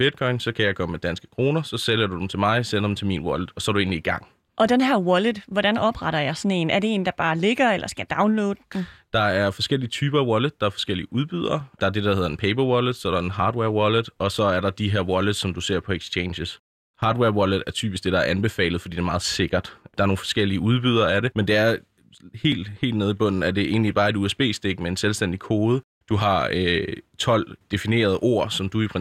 bitcoin, så kan jeg komme med danske kroner, så sælger du dem til mig, sender dem til min wallet, og så er du egentlig i gang. Og den her wallet, hvordan opretter jeg sådan en? Er det en, der bare ligger, eller skal jeg downloade den? Der er forskellige typer wallet, der er forskellige udbydere. Der er det, der hedder en paper wallet, så der er en hardware wallet, og så er der de her wallets, som du ser på exchanges. Hardware wallet er typisk det, der er anbefalet, fordi det er meget sikkert. Der er nogle forskellige udbydere af det, men det er helt, helt nede i bunden, at det egentlig bare et USB-stik med en selvstændig kode, du har øh, 12 definerede ord, som du i